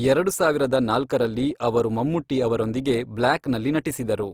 ಎರಡು ಸಾವಿರದ ನಾಲ್ಕರಲ್ಲಿ, ಅವರು ಮಮ್ಮುಟ್ಟಿ ಅವರೊಂದಿಗೆ ಬ್ಲ್ಯಾಕ್ ನಲ್ಲಿ ನಟಿಸಿದರು.